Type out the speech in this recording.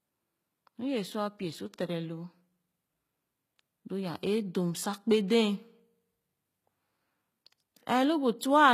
sor ye sua pie su téré loo lo yan-ee dum sa kpè dee ɛɛ lu tua a